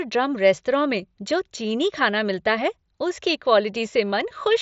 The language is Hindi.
ड्रम रेस्तरां में जो चीनी खाना मिलता है उसकी क्वालिटी से मन खुश